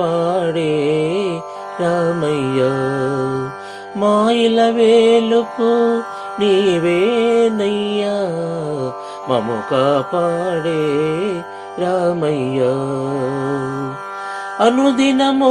పాడే మా రామయ్య అనుదినము